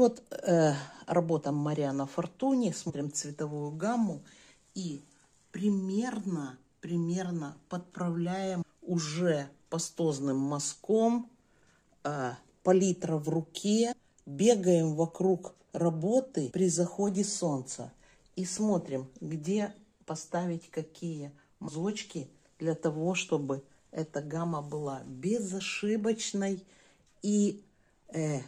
вот э, работа Мариана Фортуни, смотрим цветовую гамму и примерно, примерно подправляем уже пастозным мазком, э, палитра в руке, бегаем вокруг работы при заходе солнца и смотрим, где поставить какие мазочки для того, чтобы эта гамма была безошибочной и, э,